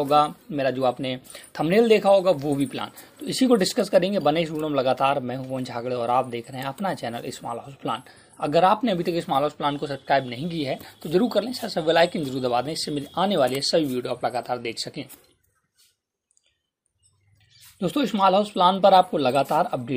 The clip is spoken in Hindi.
होगा मेरा जो आपने थमनेल देखा होगा वो भी प्लान तो इसी को डिस्कस करेंगे बने इस वीडियो में लगातार मैं हूँ झागड़े और आप देख रहे हैं अपना चैनल स्मॉल हाउस प्लान अगर आपने अभी तक इस हाउस प्लान को सब्सक्राइब नहीं किया है तो जरूर कर लें साथ सब वेलाइकिन जरूर दबा दें इससे मेरी आने वाली सभी वीडियो आप लगातार देख सकें दोस्तों स्मॉल हाउस प्लान पर आपको लगातार अपडेटेड